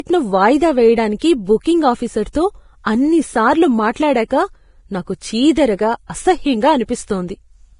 వాయిదా వేయడానికి బుకింగ్ ఆఫీసర్తో అన్నిసార్లు మాట్లాడాక నాకు చీదరగా, అసహ్యంగా అనిపిస్తోంది.